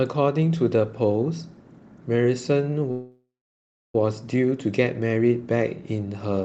according to the post Marisol was due to get married back in her